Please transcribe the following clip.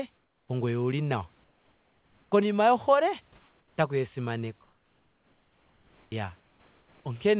ongweye uli nawa. Konima yohole otaku ya esimaneko. Iyaa onkene